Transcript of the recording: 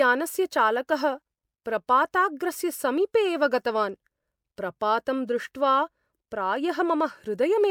बस्यानस्य चालकः प्रपाताग्रस्य समीपे एव गतवान्, प्रपातं दृष्ट्वा प्रायः मम हृदयमेव